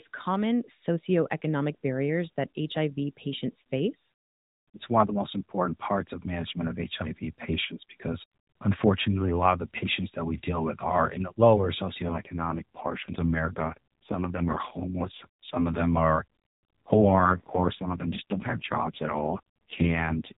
common socioeconomic barriers that HIV patients face? It's one of the most important parts of management of HIV patients because unfortunately, a lot of the patients that we deal with are in the lower socioeconomic portions of America. Some of them are homeless, some of them are poor, or some of them just don't have jobs at all. And